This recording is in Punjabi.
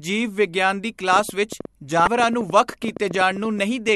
ਜੀਵ ਵਿਗਿਆਨ ਦੀ ਕਲਾਸ ਵਿੱਚ ਜਾਨਵਰਾਂ ਨੂੰ ਵੱਖ ਕੀਤੇ ਜਾਣ ਨੂੰ ਨਹੀਂ ਦੇਖ